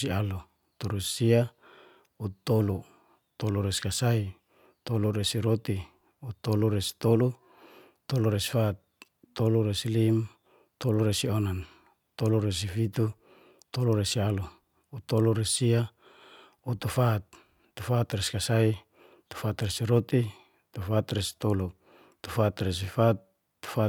si alu, uturu si sia, utolu. Utolu resi kasai, utolu resi roti, utolu resi tolu, utolu resi fat, utolu resi lim, utolu resi onan, utolu resi fitu, utolu resi alu, utolu resi sia. utufat. Utufat resi kasai, utufat resi roti, utufat resi tolu, utufat resi fat, utufat